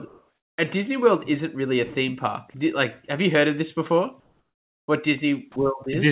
And Disney World isn't really a theme park. Like, have you heard of this before? What Disney World is?